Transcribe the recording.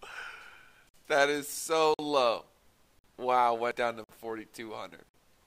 that is so low. Wow, went down to 4,200.